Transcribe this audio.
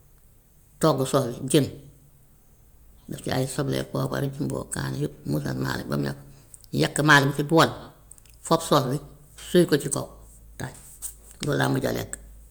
togg soos bi jën, def ci ay sobleeg, poobar, jumbo, kaane, yëpp muusal maalo bi ba mu ñor yekk maalo bi ci pool, fob soos bi suy ko ci kaw, taaj loolu laa mujj a lekk.